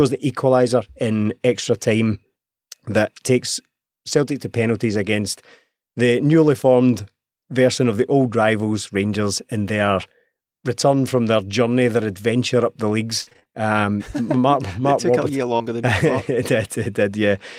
the equaliser in extra time that takes Celtic to penalties against the newly formed version of the old rivals, Rangers, in their return from their journey, their adventure up the leagues. Um, Mark, Mark it took Robert, a year longer than it did. It did, yeah.